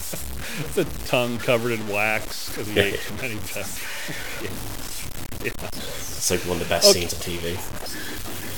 the tongue covered in wax because he yeah, ate too many peppers. yeah. yeah. It's like one of the best okay. scenes of TV.